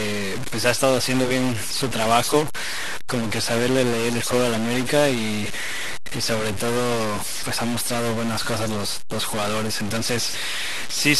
que pues ha estado haciendo bien su trabajo, como que saberle leer el juego al América y, y sobre todo pues ha mostrado buenas cosas los, los jugadores. Entonces sí